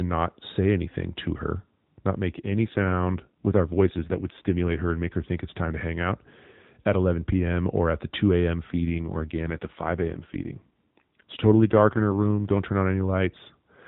not say anything to her, not make any sound with our voices that would stimulate her and make her think it's time to hang out at 11 p.m. or at the 2 a.m. feeding or again at the 5 a.m. feeding. It's totally dark in her room. Don't turn on any lights.